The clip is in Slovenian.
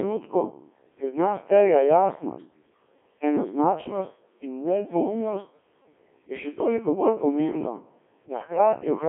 trenutku, ki od nas terja jasnost, enoznačnost in nedvoumnost, je še toliko bolj pomembno, da hkrati